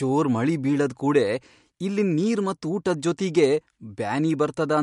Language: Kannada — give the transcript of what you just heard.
ಜೋರ್ ಮಳಿ ಬೀಳದ್ ಕೂಡೆ ಇಲ್ಲಿನ್ ನೀರ್ ಮತ್ ಊಟದ್ ಜೊತೀಗೆ ಬ್ಯಾನಿ ಬರ್ತದ